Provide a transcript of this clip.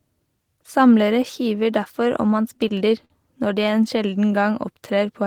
Samlere kiver derfor om hans bilder, når de en sjelden gang opptrer på